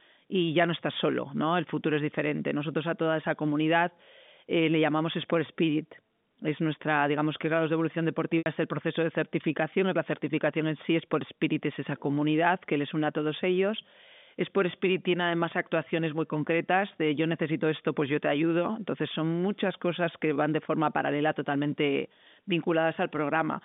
y ya no estás solo, ¿no? El futuro es diferente. Nosotros a toda esa comunidad eh, le llamamos Sport Spirit. Es nuestra, digamos que grados de evolución deportiva es el proceso de certificación, es la certificación en sí, Sport Spirit es esa comunidad que les une a todos ellos. Sport Spirit tiene además actuaciones muy concretas de yo necesito esto, pues yo te ayudo. Entonces son muchas cosas que van de forma paralela totalmente vinculadas al programa